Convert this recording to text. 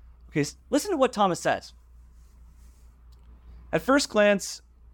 Okay, listen to what Thomas says. At first glance,